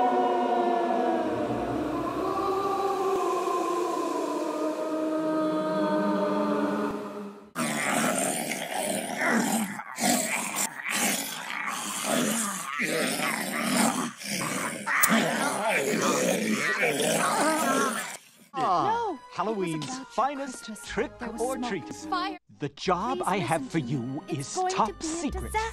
Ah, no, Halloween's finest trick or treaters. The job Please I have for you is top secret.